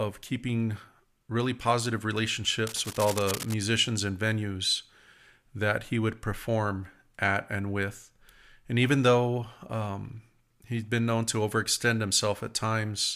of keeping really positive relationships with all the musicians and venues that he would perform at and with. And even though um, he had been known to overextend himself at times.